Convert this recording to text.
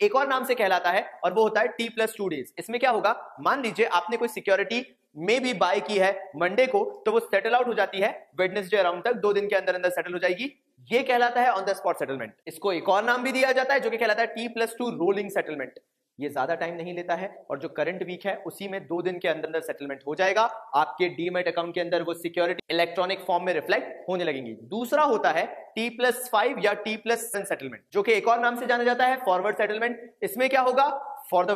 एक और नाम से कहलाता है और वो होता है टी प्लस टू डेज इसमें क्या होगा मान लीजिए आपने कोई सिक्योरिटी में भी बाय की है मंडे को तो वो सेटल आउट हो जाती है वेडनेसडे अराउंड तक दो दिन के अंदर अंदर सेटल हो जाएगी ये कहलाता है ऑन द स्पॉट सेटलमेंट इसको एक और नाम भी दिया जाता है जो कि कहलाता है T plus two rolling settlement ये ज्यादा टाइम नहीं लेता है और जो करंट वीक है उसी में दो दिन के अंदर अंदर सेटलमेंट हो जाएगा आपके डीमेट अकाउंट के अंदर वो सिक्योरिटी इलेक्ट्रॉनिक फॉर्म में रिफ्लेक्ट होने लगेंगी दूसरा होता है टी प्लस फाइव या टी प्लस सेवन सेटलमेंट जो कि एक और नाम से जाना जाता है फॉरवर्ड सेटलमेंट इसमें क्या होगा फॉर द